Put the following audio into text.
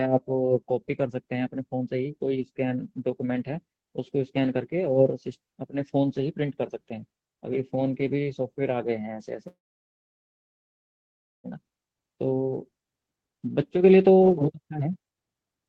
आप कॉपी कर सकते हैं अपने फ़ोन से ही कोई स्कैन डॉक्यूमेंट है उसको स्कैन करके और सिस्ट- अपने फ़ोन से ही प्रिंट कर सकते हैं अभी फ़ोन के भी सॉफ्टवेयर आ गए हैं ऐसे ऐसे ना तो बच्चों के लिए तो बहुत अच्छा है